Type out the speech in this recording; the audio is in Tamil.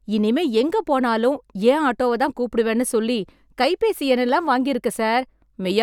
இனிமே எங்க போனாலும் என் ஆட்டோவ தான் கூப்பிடுவேன்னு சொல்லி கைபேசி எண் எல்லாம் வாங்கியிருக்க சார்,